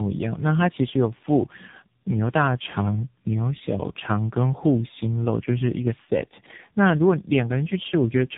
一样。那它其实有付。牛大肠、牛小肠跟护心肉就是一个 set。那如果两个人去吃，我觉得